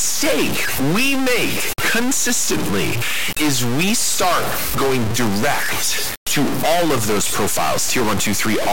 mistake we make consistently is we start going direct to all of those profiles, tier one, two, three,